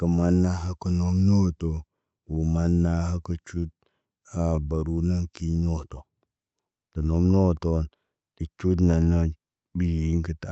kə maanaha kə na mooto. Wo maanahaka cut, ha baru naŋg ki ɲoto. Tə nə mooto, kə cuut na nay. Ɓii ŋgəta